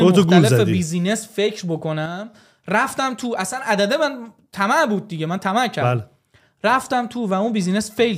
مختلف بیزینس فکر بکنم رفتم تو اصلا عدده من طمع بود دیگه من طمع کردم بله. رفتم تو و اون بیزینس فیل